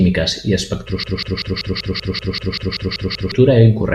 químiques i espectroscòpics l'estructura era incorrecta.